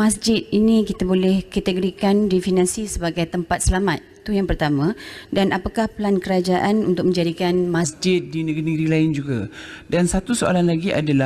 masjid ini kita boleh kategorikan definansi sebagai tempat selamat? Itu yang pertama. Dan apakah pelan kerajaan untuk menjadikan masjid di negeri-negeri lain juga? Dan satu soalan lagi adalah